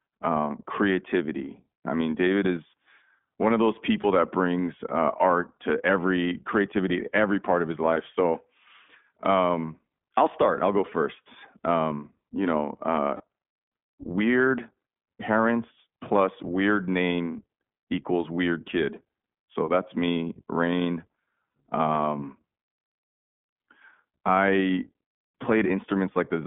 um, creativity. I mean, David is one of those people that brings uh, art to every creativity to every part of his life. So um, I'll start. I'll go first. Um, you know, uh, weird parents plus weird name equals weird kid. So that's me, Rainn. Um, I played instruments like the